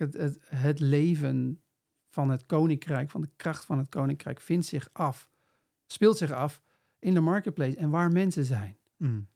het, het, leven van het koninkrijk, van de kracht van het koninkrijk, vindt zich af, speelt zich af in de marketplace en waar mensen zijn. Mm.